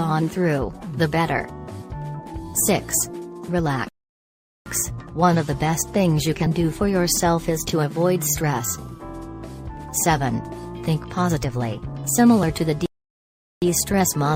gone through, the better. 6. Relax, one of the best things you can do for yourself is to avoid stress. 7. Think positively, similar to the de-stress